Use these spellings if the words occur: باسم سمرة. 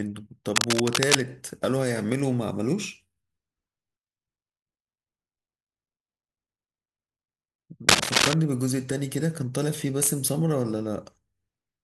منه طب وتالت قالوا هيعملوا وما عملوش لا فكرني بالجزء التاني كده كان طالع فيه باسم سمرة ولا لا